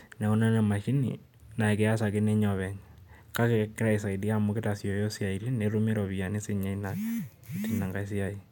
neaku enishore enkiti mashini neaku keas openy, kake kaisaidia amu kitasioyo esiai netumi ropiyani tinankae siai